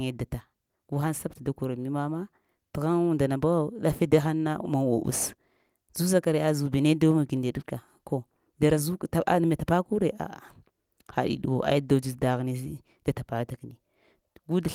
data, guhəŋ səpta dakor mama, təghən unndana buwo ɗafe dahəŋna may ubəs, zuza kare? A'h zubiwu ne da mogi deɗka, ko dara. ah tapa kure a'a haɗiwo aya dodz daghini da tapata kəni gu